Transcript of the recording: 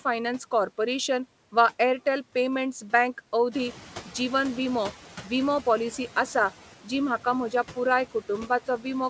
finance corporation वा Airtel payments bank अवधी जीवन विमो विमो पॉलिसी आसा जी म्हाका म्हज्या पुराय कुटुंबाचो विमो